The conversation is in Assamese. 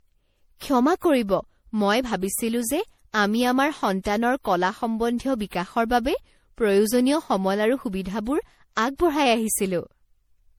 ক্ষমা কৰিব? মই ভাবিছিলো যে আমি আমাৰ সন্তানৰ কলা সম্বন্ধীয় বিকাশৰ বাবে প্ৰয়োজনীয় সমল আৰু সুবিধাবোৰ আগবঢ়াই আহিছিলো।